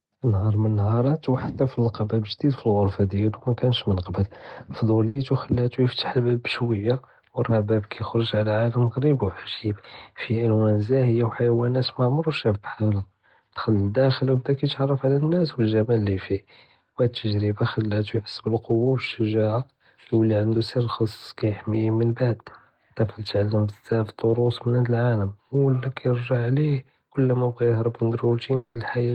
פנהאר מ נהאראת וחד לקא באב ג'דיד פגלדרה מקאנש מן קבל, פדולייתו חלאתו יפתח אלבאב בשוيا, וראה באב יחרג עלא עלם קדים ועג'יב פיה אלוואן זאהיה ו חיוואנות מא עמרו שאפ בחאלהא, דחל לדאخل ובדה יתהרף עלא אלנאאס ו אלג'מעל לי פיה והד תאג'ריבה חלאתו יחס בלכועה ו שג'עה וולה ענדו סר חס קיחמיה מן בעד, אלטפל קיתעלם בזאף דרוס מן הד עלם וולה קירג'ע ליה כל מה בגה יחרב מן אלרותין אלחיה